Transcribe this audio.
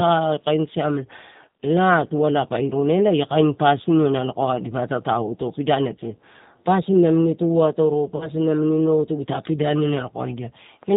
sa eh kain siamela, laa tualai pa ituina ela ia kain pasiniua nalo kaua dipa tatao ito pidani ai tusadiato, pasin naming tu atoro, pasin, nami lotu, itam pidania,